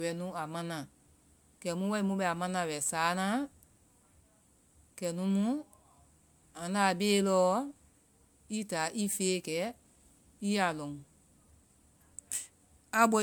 wɛ nu a mana, kɛmu wae mu bɛ a mana wɛ sáana, kɛnu mu anda a bee lɔɔ, i táa i feekɛ i ya lɔŋ, a bɔe